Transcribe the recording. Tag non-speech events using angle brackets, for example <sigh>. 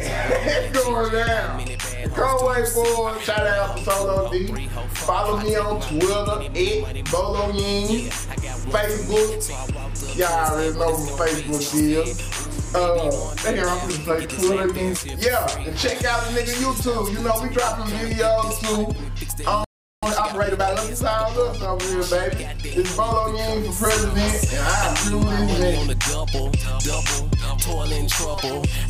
<laughs> it's going down. Don't wait for it. shout out to Solo D. Follow me on Twitter, at Bolo Ying, Facebook. Y'all already know who Facebook is uh, they I'm just play Twitter. Yeah, and check out the nigga YouTube. You know, we dropping videos too. I only operate about 11 times us over here, baby. This Bolo game for president, and I approve this double, double, toil and trouble.